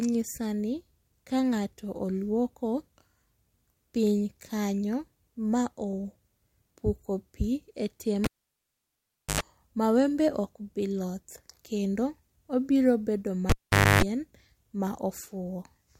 nyisa ni ka ng'ato olwoko piny kanyo ma opuko pi e tie mawembe ok bi loth kendo obiro bedo yien ma ofuwo.